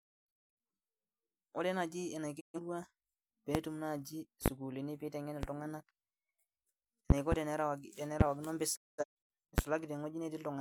Ore najibeniko emurua petum isukulini naitengen ltunganak enaiko perewakino mpisai isulaki tewoi natii ltunganak